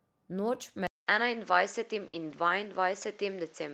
Noč med enaindvajsetim in dvaindvajsetim decembrom